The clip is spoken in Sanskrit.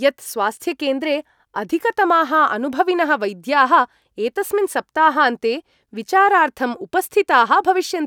यत् स्वास्थ्यकेन्द्रे अधिकतमाः अनुभविनः वैद्याः एतस्मिन् सप्ताहान्ते विचारार्थम् उपस्थिताः भविष्यन्ति